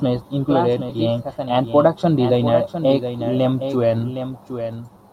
Classmates included Sasanatieng and production designer Ek Iemchuen.